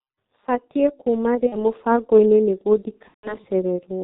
batĩe kuuma rĩ mubangoinĩ nĩgũo ndikanacererwo